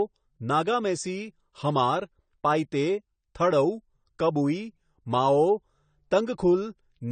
Nagamese, Hmar, Paite, Thadou, Kabui, Mao, Tangkhul,